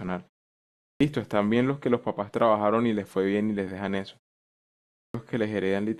personal? listo, están bien los que los papás trabajaron y les fue bien y les dejan eso, unos que les heredan